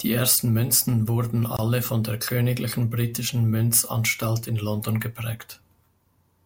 Die ersten Münzen wurden alle von der Königlichen Britischen Münzanstalt in London geprägt.